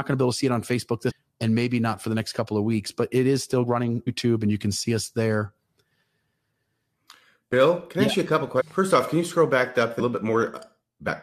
going to be able to see it on Facebook this and maybe not for the next couple of weeks, but it is still running YouTube and you can see us there. Bill, can I yeah. ask you a couple questions? First off, can you scroll back up little bit more uh, back.